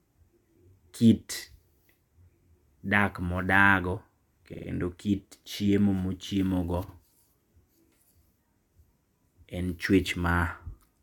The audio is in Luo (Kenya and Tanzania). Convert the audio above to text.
kit dak modago kendo kit chiemo mochiemogo en chwech